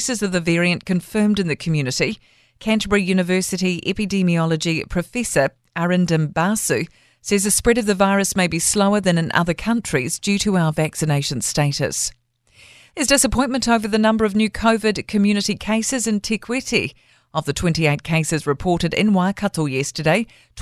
of the variant confirmed in the community. Canterbury University epidemiology professor Arindam Basu says the spread of the virus may be slower than in other countries due to our vaccination status. There's disappointment over the number of new COVID community cases in Te Kuiti. Of the 28 cases reported in Waikato yesterday,